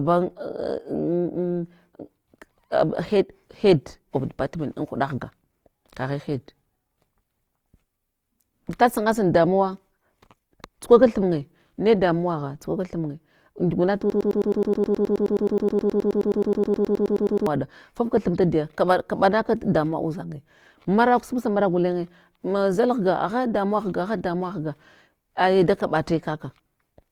shugaban head head of department anhuɗa ghga, kaghe head, fita sangasal damuwa tsukwaka thinye, ne damuwagha, tsukwaka thinye, ngi gwanata damuwaɗa fafka thumun tadiya kaɓa kaɓanaka damuwa udzanye maraku supsa maraku gulenye nazal ghga agha daduwa ghga agha damuwa gha aya da kaɓata kaka.